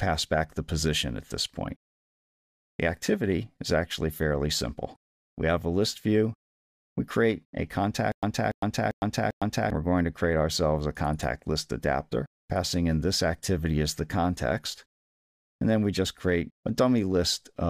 pass back the position at this point. The activity is actually fairly simple. We have a list view. We create a contacts We're going to create ourselves a contact list adapter, passing in this activity as the context. And then we just create a dummy list